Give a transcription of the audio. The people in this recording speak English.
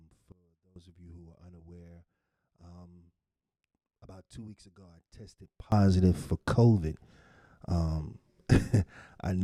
for those of you who are unaware, um, about two weeks ago, I tested positive for COVID. Um, I